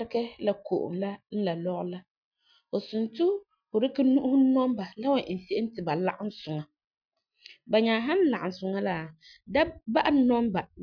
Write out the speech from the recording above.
gerigɛ la ko'om la n la lɔgerɔ la, fu som ti fu dikɛ nu'usi nɔm ba la wan iŋɛ se'em ti ba lagum suŋa. Ba nya san lagum suŋa la, da ba'a nɔm ba